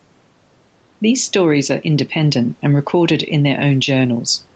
These stories are independent and recorded in their own journals.